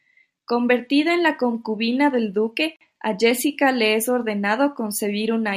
Convertida en la concubina del Duque, a Jessica le es ordenado concebir una